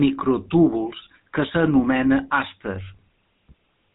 microtúbuls que s'anomena àster.